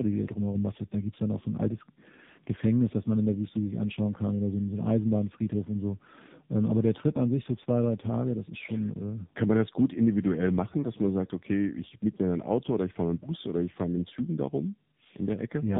die du dir drumherum bastelt. Da gibt's dann auch so ein altes Gefängnis, das man in der Wüste sich anschauen kann oder so, so ein Eisenbahnfriedhof und so. Ähm, aber der Trip an sich, so zwei, drei Tage, das ist schon. Äh kann man das gut individuell machen, dass man sagt, okay, ich miete mir ein Auto oder ich fahre mit dem Bus oder ich fahre mit den Zügen darum? in der Ecke ja.